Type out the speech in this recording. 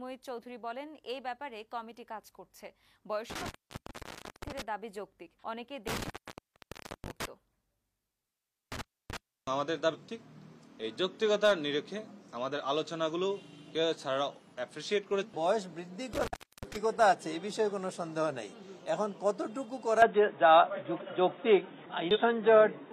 মুহিত চৌধুরী বলেন এই ব্যাপারে কমিটি কাজ করছে বয়সসীমা দাবি যোগ ভিত্তিক অনেকে আমাদের দাবি যৌক্তিক এই যৌক্তিকতার নিরেখে আমাদের আলোচনাগুলো ছাড়া অ্যাপ্রিসিয়েট করেছেন বয়স বৃদ্ধি যৌক্তিকতা আছে এ বিষয়ে কোনো সন্দেহ নেই এখন কতটুকু করা যা যৌক্তিক সেশন জট